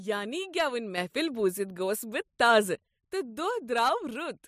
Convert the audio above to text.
یانی گیون محفل بوزتھ گوس بہٕ تازٕہ تہٕ دۄہ درٛاو رُت۔